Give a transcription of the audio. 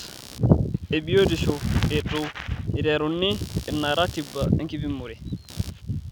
e biotisho eitu eiterunye ina ratiba enkipimore.